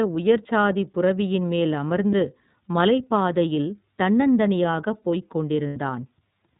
உயிர்சாதிப் புரவியின் மேல் அமர்ந்து மலைப் பாதையில் தன்னந்தனியாகப் போய்க் கொண்டிருந்தான்.